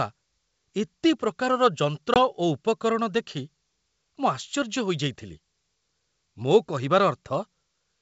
ଏତେ ପ୍ରକାରର ଯନ୍ତ୍ର ଓ ଉପକରଣ ଦେଖି ମୁଁ ଆଶ୍ଚର୍ଯ୍ୟ ହୋଇଯାଇଥିଲି। ମୋ କହିବାର ଅର୍ଥ,